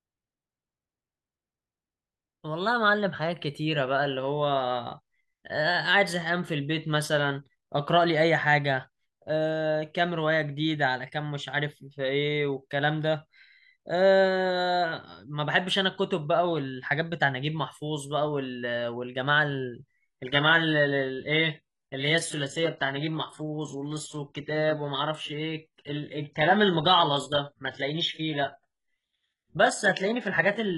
والله يا معلم حاجات كتيرة بقى اللي هو آه، قاعد زهقان في البيت مثلا اقرأ لي اي حاجة آه، كام رواية جديدة على كام مش عارف في ايه والكلام ده آه، ما بحبش انا الكتب بقى والحاجات بتاع نجيب محفوظ بقى وال- والجماعة ال- الجماعة ال- ال- ال- ايه اللي هي الثلاثية بتاع نجيب محفوظ واللص والكتاب وما اعرفش ايه ال- الكلام المجعلص ده ما تلاقينيش فيه بس هتلاقيني في الحاجات